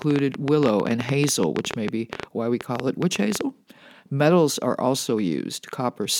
included willow and hazel, which may be why we call it witch hazel. Metals are also used copper,